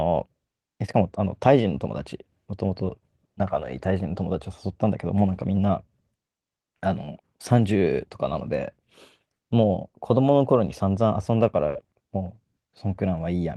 の、えしかもあのタイ人の友達、もともと仲のいいタイ人の友達を誘ったんだけど、もうなんかみんな、あの、30とかなので、もう子供の頃に散々遊んだから、もうそんくらいはいいや